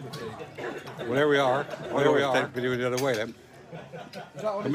there we are. I thought it was taking video the other way then. The